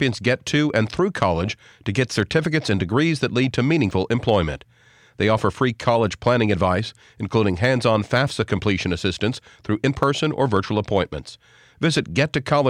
get to and through college to get certificates and degrees that lead to meaningful employment. They offer free college planning advice, including hands on FAFSA completion assistance through in person or virtual appointments. Visit